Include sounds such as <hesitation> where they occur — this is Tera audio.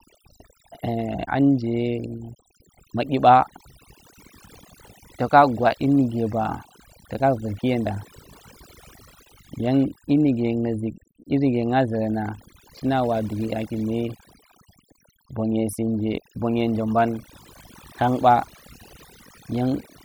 <hesitation> anje madyi ɓa toka gwa dyinuge ba toka virki yenɗa. Yan ɗyinu ge nga zuki dyi nuge nga zu ran neng china wa duk ya kume bonye su nje, bonge nu mbem khang ba yang.